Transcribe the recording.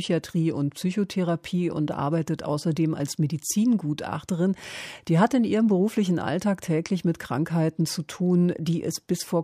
Psychiatrie und Psychotherapie und arbeitet außerdem als Medizingutachterin. Die hat in ihrem beruflichen Alltag täglich mit Krankheiten zu tun, die es bis vor